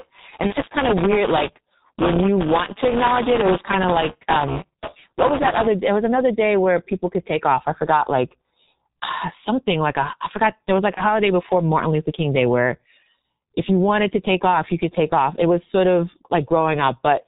And just kind of weird. Like when you want to acknowledge it, it was kind of like, um, what was that other? It was another day where people could take off. I forgot like uh, something like a, uh, I forgot there was like holiday before Martin Luther King Day where if you wanted to take off, you could take off. It was sort of like growing up, but